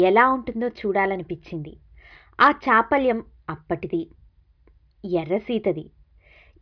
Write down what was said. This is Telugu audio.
ఎలా ఉంటుందో చూడాలనిపించింది ఆ చాపల్యం అప్పటిది ఎర్రసీతది